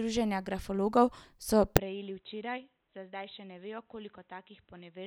Združenja Grafologov so prejeli včeraj, za zdaj še ne vejo, koliko takih poneverb